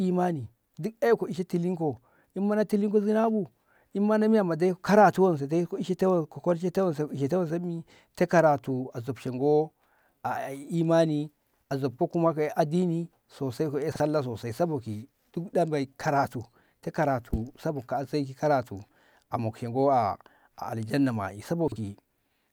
imani duk eh ko ishi tilinko imana tilino zinabu imma na miya mai kara atuwandu dai ko ishi ta wai ko kolshe zi to wazommi te karatu a zonshe ngo a ai imani a zobko kuma kayi addini so sai ko sallah so sai saboki hiɗa bai karatu te karatu saboki an saiki karatu a moshe ngo a'a a aljanna ma'e saboki